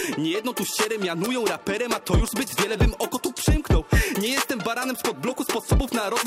nie jedno tu ścierę mianują raperem A to już zbyt wiele bym oko tu przymknął Nie jestem baranem spod bloku Sposobów na rozwój